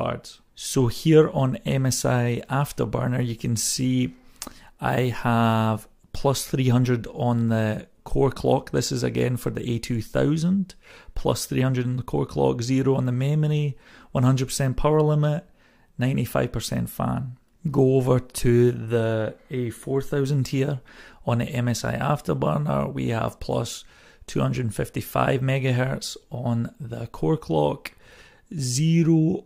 cards. So here on MSI Afterburner, you can see I have plus 300 on the core clock. This is again for the A2000, plus 300 on the core clock, zero on the memory, 100% power limit, 95% fan. Go over to the A4000 here on the MSI Afterburner. We have plus 255 megahertz on the core clock, zero